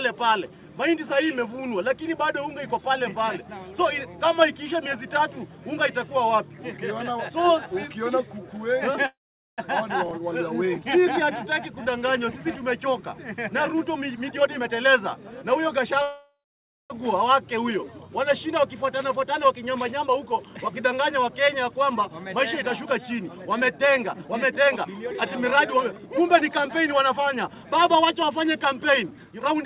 pale mahindi sahii imevunwa, lakini bado unga iko pale pale. So in, kama ikiisha miezi tatu unga itakuwa wapi? Ukiona, so, ukiona kuku wengi sisi hatutaki kudanganywa, sisi tumechoka na Ruto, miti yote imeteleza na huyo gashagu wake huyo wanashinda wakifuatana fuatana wakinyamba nyamba huko wakidanganya Wakenya kwamba maisha itashuka chini. Wametenga, wametenga ati miradi wame... kumbe ni kampeni wanafanya. Baba, wacha wafanye kampeni raundi